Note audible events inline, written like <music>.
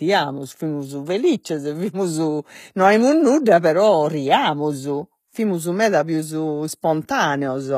divertiamus, fimus felizzes <laughs> fimus no aimus nudda però riiamus, fimus meda pius ispontaneos